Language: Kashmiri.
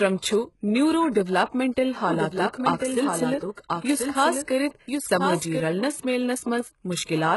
چھ نیورو ڈیولپمنٹل حالاتک اکھ سلسلہٕ ، یُس خاص کٔرِتھ، سمٲجی رلنس میلنس منز مشكلات